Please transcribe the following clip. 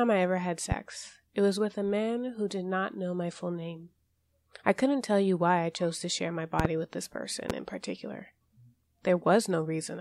I ever had sex, it was with a man who did not know my full name. I couldn't tell you why I chose to share my body with this person in particular. There was no reason,